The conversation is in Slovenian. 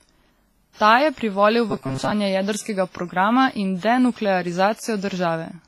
Ta je privolil v končanje jedrskega programa in denuklearizacijo države.